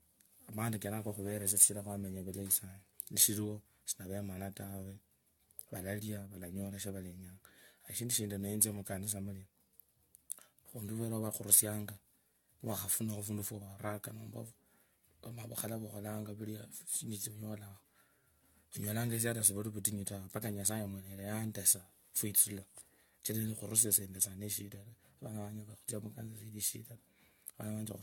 amani kenako khuvesia, kachira khwemenya vulayi sana nishiriwosinaverana tawe, valalya, valanyola shavalenyanga, shindushinti netsia mukanisa muria, fundi fuvereo fwavarusianga, niwakhafuranakho fundu fwawaraka muua nomba vukhala vwokhulanga, onyala ejie ata sivuri vitunyu ata mpaka nyasaye mwene yandasia fwitsura, sichira khurusia siembetsanga neshinda taa, vana vanje khutsia mukanisa siyiri shida, taa vana vanje